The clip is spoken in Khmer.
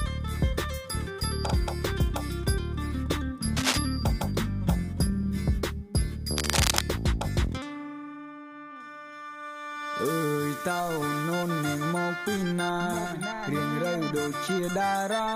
អើយតោនូននាងមកពីណារៀងរូវដូចជាតារា